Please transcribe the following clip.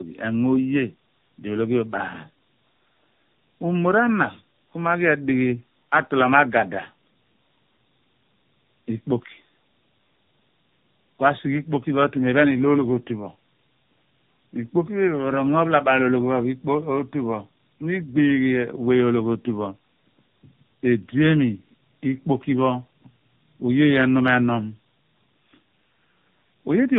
ologhi engo ege ili ologhi ulbaal umor ana ku ma aghi adeghi, atolom agada ikpoki ku asighe iepic pho atu mo iphen iso olo ghiotu pho. Ikpoki pho iphen pho rengo ophalabaal ologhi otu pho mu ighighi we ologhotu pho edi emi ikpoki pho ku oge oye oye enum enum oye di